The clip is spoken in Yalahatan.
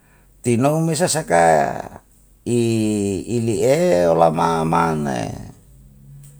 tino mesasaka ilie olama amane